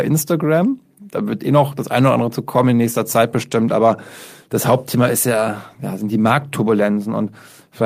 Instagram. Da wird eh noch das eine oder andere zu kommen in nächster Zeit bestimmt. Aber das Hauptthema ist ja, ja sind die Marktturbulenzen. Und vielleicht